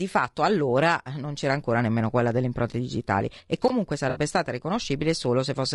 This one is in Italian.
fatto allora non c'era ancora nemmeno quella delle impronte digitali e comunque sarebbe stata riconoscibile solo se fosse